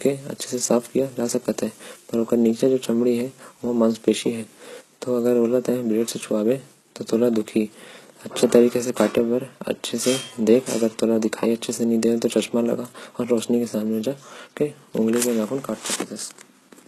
अच्छे से घिस।